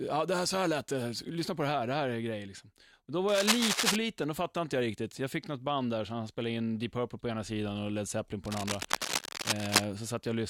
ja, det här, så här lät det, lyssna på det här, det här är grejer liksom. då var jag lite för liten, då fattade inte jag riktigt. Jag fick något band där, så han spelade in Deep Purple på ena sidan och Led Zeppelin på den andra. Eh, så satt jag och lyssnade